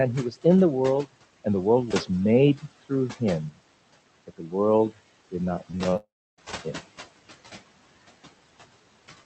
He was in the world, and the world was made through him, yet the world did not know him. And